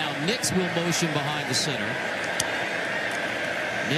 now Nix will motion behind the center.